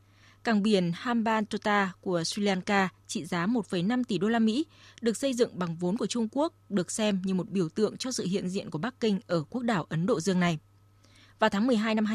Cảng biển Hambantota của Sri Lanka trị giá 1,5 tỷ đô la Mỹ, được xây dựng bằng vốn của Trung Quốc, được xem như một biểu tượng cho sự hiện diện của Bắc Kinh ở quốc đảo Ấn Độ Dương này. Vào tháng 12 năm